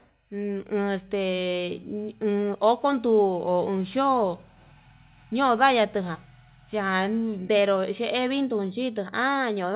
este oko nduu on yo'ó nudaya tuján, ya'an nderu tevinituxhia ha noyana